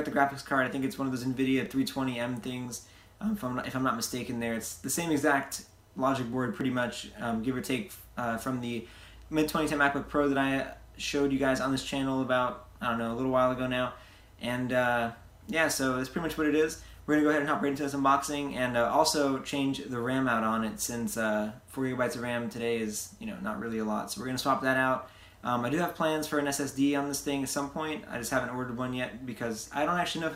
the graphics card, I think it's one of those NVIDIA 320M things, um, if, I'm not, if, I'm not, mistaken there. It's the same exact logic board pretty much, um, give or take uh, from the mid-2010 MacBook Pro that I showed you guys on this channel about, I don't know, a little while ago now. And uh, yeah, so that's pretty much what it is. We're going to go ahead and hop right into this unboxing and uh, also change the RAM out on it since uh, 4 gigabytes of RAM today is you know not really a lot. So we're going to swap that out. Um, I do have plans for an SSD on this thing at some point. I just haven't ordered one yet because I don't actually know if it